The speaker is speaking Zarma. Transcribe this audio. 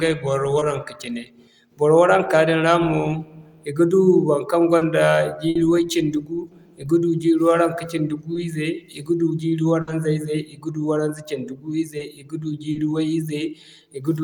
ɲgay bor waranka cine. Bor waranka din ra mo i ga du baŋkaŋ gonda jiiri way-cindi gu, i ga du jiiri waranka cindi-gu ize, i ga du jiiri waranza ize, i ga du waranza cindi-gu ize, i ga du jiiri way ize i ga du